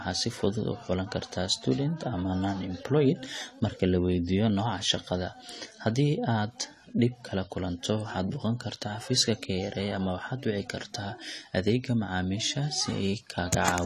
waxaad si fudud u xulan kartaa Student ama Non-employed marka la weydiiyo nooca shaqadaada. Haddii aad dhib kala kulanto, waxaad booqan kartaa xafiiska KRA ama waxaad wici kartaa adeegga macaamiisha si ay kaaga